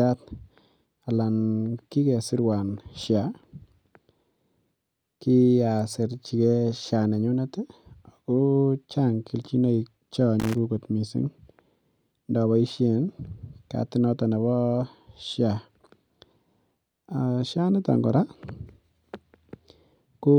alan kiresirwan SHA kiasirjigen SHA nenyunet ii ko chang keljinoik cheonyoru kot missing inoboisien katit noton nebo SHA, SHA initon kora ko